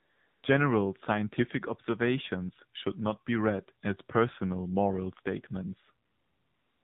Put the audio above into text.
General scientific observations should not be read as personal moral statements.